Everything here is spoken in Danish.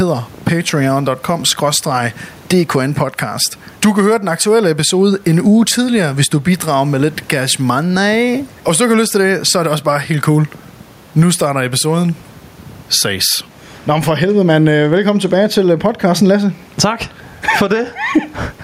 hedder patreon.com Podcast. Du kan høre den aktuelle episode en uge tidligere, hvis du bidrager med lidt cash money. Og hvis du kan lyst til det, så er det også bare helt cool. Nu starter episoden. Ses. Nå, for helvede, mand. Øh, velkommen tilbage til øh, podcasten, Lasse. Tak for det.